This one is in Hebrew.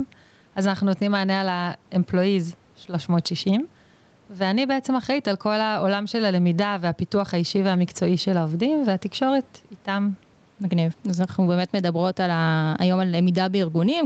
אז אנחנו נותנים מענה על ה-employees 360, ואני בעצם אחראית על כל העולם של הלמידה והפיתוח האישי והמקצועי של העובדים, והתקשורת איתם. מגניב. אז אנחנו באמת מדברות על ה... היום על למידה בארגונים,